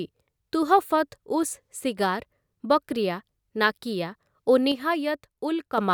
'ତୁହଫତ୍ ଉସ୍ ସିଗାର', 'ବକ୍ରିୟା', 'ନାକିୟା' ଓ 'ନିହାୟତ୍ ଉଲ୍ କମାଲ୍'